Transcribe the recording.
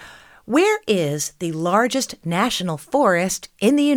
Where is the largest national forest in the